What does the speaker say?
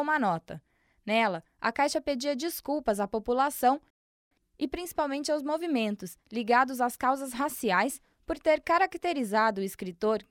uma nota. Nela, a Caixa pedia desculpas à população e principalmente aos movimentos ligados às causas raciais por ter caracterizado o escritor,